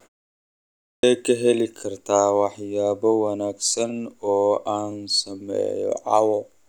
ka heli karaa waxyaabo wanaagsan oo aan sameeyo caawa